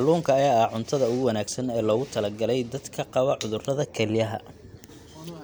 Kalluunka ayaa ah cuntada ugu wanaagsan ee loogu talagalay dadka qaba cudurrada kelyaha.